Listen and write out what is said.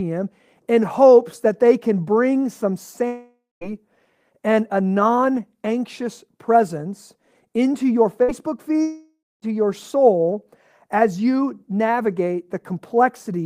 p.m. in hopes that they can bring some sanity and a non anxious presence into your Facebook feed your soul as you navigate the complexities